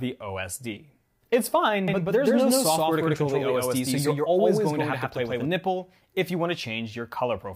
the OSD. It's fine, but there's no software to control the OSD, so you're always going to have to play with the nipple if you want to change your color